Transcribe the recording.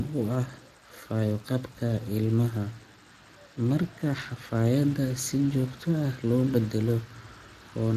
u ah fayo-qabka ilmaha. Markaa xafaayadda si joogto ah loo beddelo oo